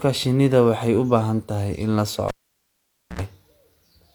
shinnida waxay u baahan tahay la socosho leh.